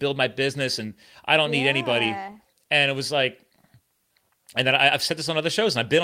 build my business and I don't need yeah. anybody. And it was like, and then I, have said this on other shows and I've been